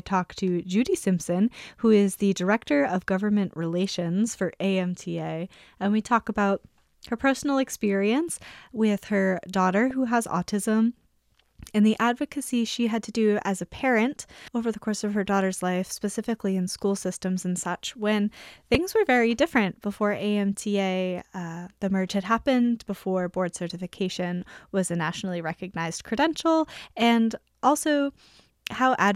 talk to Judy Simpson, who is the Director of Government Relations for AMTA, and we talk about her personal experience with her daughter who has autism and the advocacy she had to do as a parent over the course of her daughter's life, specifically in school systems and such, when things were very different before AMTA, uh, the merge had happened, before board certification was a nationally recognized credential, and also how